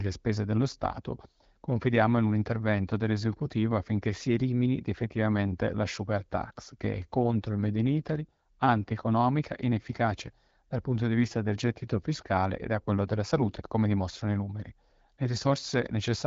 le spese dello Stato, Confidiamo in un intervento dell'esecutivo affinché si elimini definitivamente la sugar tax, che è contro il Made in Italy, anti-economica, inefficace dal punto di vista del gettito fiscale e da quello della salute, come dimostrano i numeri. Le risorse necessarie